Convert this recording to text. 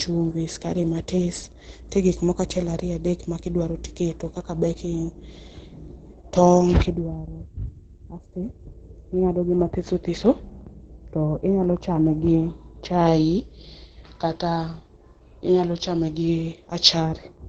,chumbi ,skari matis. Nitie gik moko achiel ariyo adek ma ki idwaro ti iketo kaka baking tong' ki idwaro, asto ing'ado gi matisotiso to inyalo chame gi chayi kata inyalo chame gi achari.